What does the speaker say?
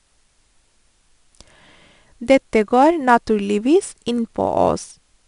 Dette går naturligvis innpå oss.